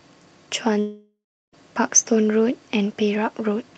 Chuan Parkstone Road and Perak Road